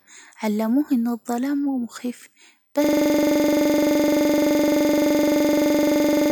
علموه إنه الظلام مو مخيف بل